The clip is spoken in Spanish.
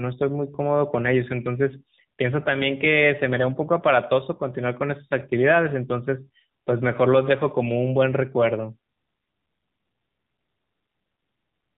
no estoy muy cómodo con ellos. Entonces, pienso también que se me haría un poco aparatoso continuar con esas actividades. Entonces, pues mejor los dejo como un buen recuerdo.